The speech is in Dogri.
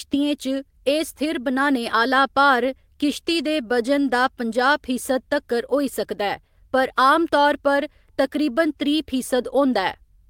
किश्तियें च एह्‌‌ स्थिर बनाने आह्‌‌‌ला भार किश्ती दे वजन दा पंजाह्‌ फीसद तक्कर होई सकदा ऐ, पर आमतौर पर तकरीबन त्रीह्‌ फीसद होंदा ऐ।